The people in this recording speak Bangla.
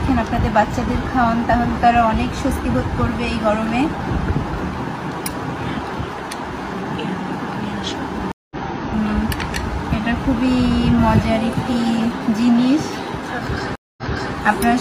রাখেন আপনাদের বাচ্চাদের খাওয়ান তাহলে তারা অনেক স্বস্তি বোধ করবে এই গরমে এটা খুবই মজার একটি জিনিস আপনারা